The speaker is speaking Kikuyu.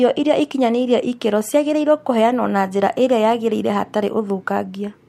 irio iria ikinyanĩirie ikĩro ciagĩrĩrwo kũheanwo na njira ĩrĩa yagĩrĩire hatarĩ ũthũkangia